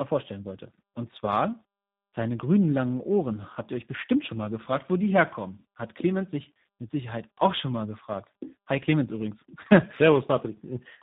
vorstellen wollte. Und zwar seine grünen langen Ohren. Habt ihr euch bestimmt schon mal gefragt, wo die herkommen? Hat Clemens sich mit Sicherheit auch schon mal gefragt. Hi Clemens übrigens. Servus Patrick.